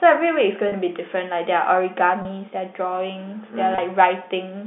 so every week is going to be different like their origamis their drawings their like writings